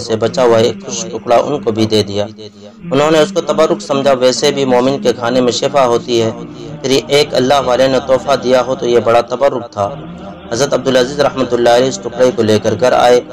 से बचा हुआ एक खुश टुकड़ा उनको भी दे दिया उन्होंने उसको तबरुक समझा वैसे भी मोमिन के खाने में शिफा होती है फिर एक अल्लाह वाले ने तोहफ़ा दिया हो तो ये बड़ा तबरुक था हज़रत अब्दुलज़ीज़ रहमत इस टुकड़े को लेकर घर आए